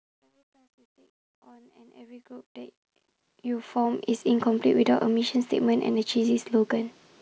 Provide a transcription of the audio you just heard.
every task you take on and every group that you form is incomplete without A mission statement and A cheesy slogan